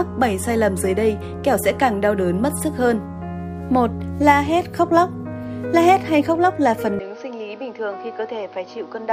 mắc 7 sai lầm dưới đây, kẻo sẽ càng đau đớn mất sức hơn. 1. La hét khóc lóc La hét hay khóc lóc là phản ứng sinh lý bình thường khi cơ thể phải chịu cơn